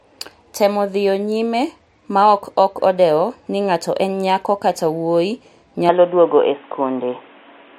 temo dhiyo nyime maok ok odewo ni ng'ato en nyako kata wuoyi nyalo duogo e skunde